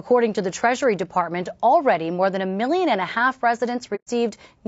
According to the Treasury Department, already more than a million and a half residents received